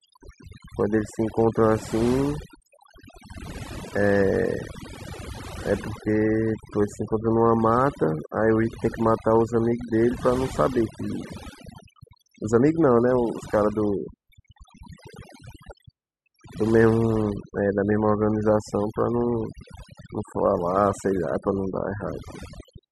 quando eles se encontram assim, é, é porque, tipo, eles se encontram numa mata. Aí o Rick tem que matar os amigos dele pra não saber que. Os amigos não, né? Os caras do, do mesmo, é, da mesma organização pra não. não falar, sei lá, pra não dar errado.